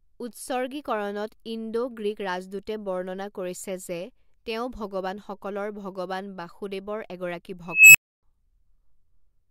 উৎসৰ্গীকৰণত Indo Greek ৰাজদূতে বৰ্ণনা কৰিছে যে তেওঁ 'ভগৱানসকলৰ ভগৱান বাসুদেৱৰ এগৰাকী